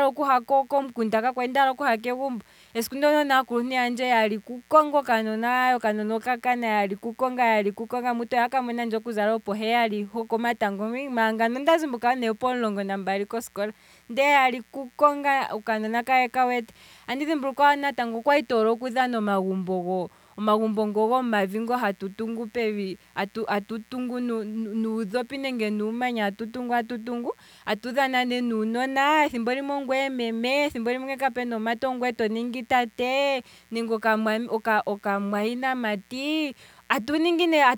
okuha komukunda, ka kwali ndaala okuha kegumbo, esiku ndono nee akuuluntu yandje yali ku konga okanona, aye okanona oka kana, yali kungonga yali ku konga, mutu oya ka monandje okuza lopo heyali hokomatango hwi, maala ngano onda zimbuka lopomulongo nambali kosikola, ndee yali ku konga, okanona kaye kawete, andi dhimbulukwa natango kwali toole okudhana omagumbo, omagumbo ngo gomavi kwali hatu tungu pevi atu tungu nu- nudhopi nenge nuumanya atu tungu atu tungu, atu dhana ne nuunona, thimbo limwe ongweye meme, thimbo limwe nge kapuna omumati ongweye to ningi tate, nenge oka- oka mwahinamati, atu dhana